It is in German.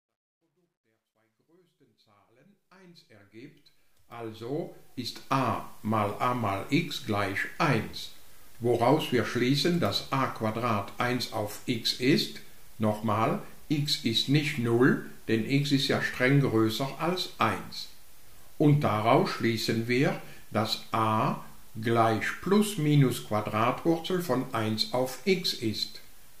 das Produkt der zwei größten Zahlen 1 ergibt, also ist a mal a mal x gleich 1, woraus wir schließen, dass a Quadrat 1 auf x ist. Nochmal, x ist nicht 0, denn x ist ja streng größer als 1. Und daraus schließen wir, dass a gleich plus minus Quadratwurzel von 1 auf x ist.